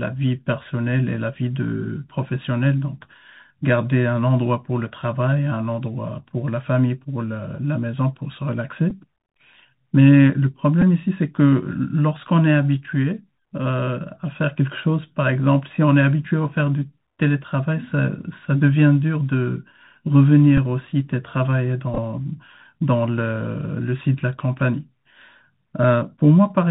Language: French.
la vie personnelle et la vie de professionnelle, donc garder un endroit pour le travail, un endroit pour la famille, pour la, la maison, pour se relaxer. Mais le problème ici, c'est que lorsqu'on est habitué euh, à faire quelque chose, par exemple, si on est habitué à faire du télétravail, ça, ça devient dur de revenir au site et travailler dans, dans le, le site de la compagnie. Euh, pour moi, par